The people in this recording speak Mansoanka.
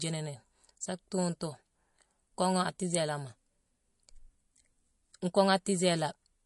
njiini ni, sa tuungtu, kooghé a tiiséléma. Nkooghé a tiisélé,